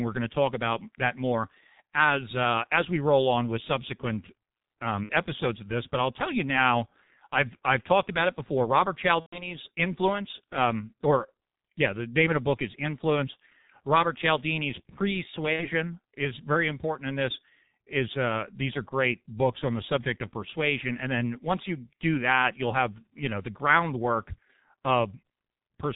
we're going to talk about that more as uh, as we roll on with subsequent um, episodes of this. But I'll tell you now, I've I've talked about it before. Robert Cialdini's influence, um, or yeah, the name of the book is Influence. Robert Cialdini's persuasion is very important in this is uh, these are great books on the subject of persuasion. And then once you do that, you'll have you know the groundwork of